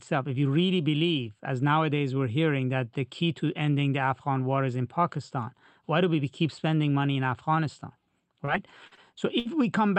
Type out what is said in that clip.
itself? If you really believe, as nowadays we're hearing, that the key to ending the Afghan war is in Pakistan, why do we keep spending money in Afghanistan, right? So if we come